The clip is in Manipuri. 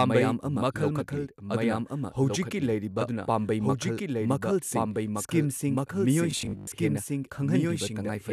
ꯄꯥꯝꯕꯩ ꯃꯈꯜ ꯃꯈꯜ ꯃꯌꯥꯝ ꯑꯃ ꯂꯧꯈꯠꯂꯤ꯫ ꯑꯗꯨꯅ ꯍꯧꯖꯤꯛꯀꯤ ꯂꯩꯔꯤꯕ ꯄꯥꯝꯕꯩ ꯃꯈꯜ ꯃꯈꯜꯁꯤꯡ ꯁ꯭ꯀꯤꯝꯁꯤꯡ ꯃꯤꯌꯣꯏꯁꯤꯡꯗ ꯍꯦꯟꯅ ꯈꯪꯍꯟꯕꯤꯕ ꯇꯉꯥꯏ